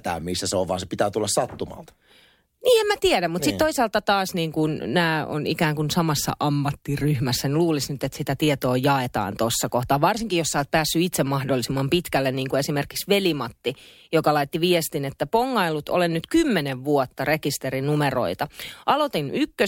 missä se on, vaan se pitää tulla sattumalta? Niin en mä tiedä, mutta niin. sitten toisaalta taas niin kun nämä on ikään kuin samassa ammattiryhmässä, niin luulisin nyt, että sitä tietoa jaetaan tuossa kohtaa. Varsinkin jos sä oot päässyt itse mahdollisimman pitkälle, niin kuin esimerkiksi Velimatti, joka laitti viestin, että pongailut olen nyt kymmenen vuotta rekisterinumeroita. Aloitin ykkösestä